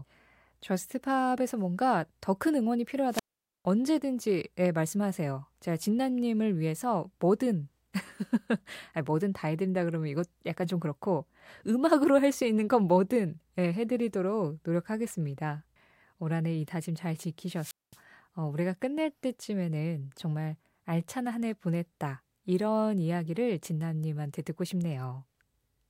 저스트팝에서 뭔가 더 큰 응원이 필요하다 언제든지 예, 말씀하세요. 제가 진나님을 위해서 뭐든 아니, 뭐든 다 해드린다 그러면 이거 약간 좀 그렇고 음악으로 할 수 있는 건 뭐든 예, 해드리도록 노력하겠습니다. 올 한해 이 다짐 잘 지키셔서 어, 올해가 끝낼 때쯤에는 정말 알찬 한 해 보냈다. 이런 이야기를 진남님한테 듣고 싶네요.